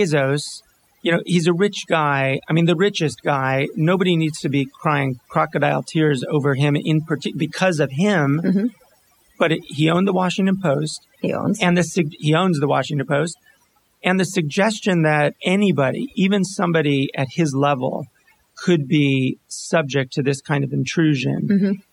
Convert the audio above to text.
Bezos. You know, he's a rich guy. I mean, the richest guy. Nobody needs to be crying crocodile tears over him in partic- because of him. Mm-hmm. But it, he owned the Washington Post. He owns. And the he owns the Washington Post. And the suggestion that anybody, even somebody at his level, could be subject to this kind of intrusion mm-hmm.